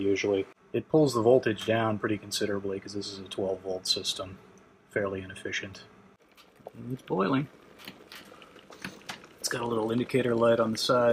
usually. It pulls the voltage down pretty considerably because this is a 12 volt system fairly inefficient. it's boiling. It's got a little indicator light on the side